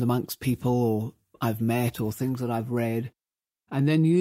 amongst people or I've met or things that I've read, and then